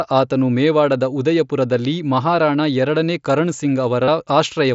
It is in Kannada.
ಆತನು ಮೇವಾಡದ ಉದಯಪುರದಲ್ಲಿ ಮಹಾರಾಣಾ ಎರಡನೇ ಕರಣ್ ಸಿಂಗ್ ಅವರ ಆಶ್ರಯವನ್ನು